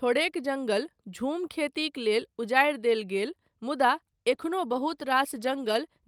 थोड़ेक जङ्गल झूम खेतीक लेल उजाड़ि देल गेल मुदा, एखनो बहुत रास जङ्गल